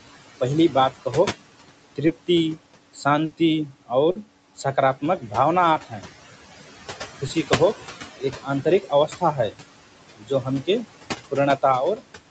पहिलि बात कहोक तृप्ति, शान्ति और सकारात्मक भावना आत हए । खुशी कहोक एक आन्तरिक अवस्था हए, जो हमके पूर्णता और